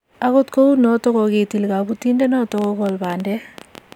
akot kou noto kokitil kabotindenoto kokool bandek